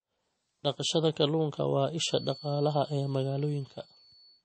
Dhaqashada kalluunka waa isha dhaqaalaha ee magaalooyinka.